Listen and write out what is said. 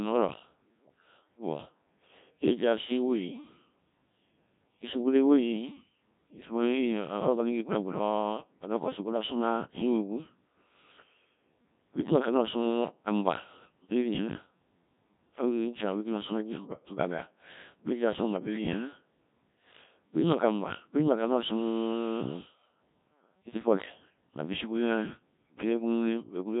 noh oru bu iyejia noh ofu iwei isukwele iwei ohoke odokosi nhe-iwegeu wrh jimaka nu osu angba beb gimaka noh-osu iteh pot mah behshikwenu hahi nkepuru ireh weh guru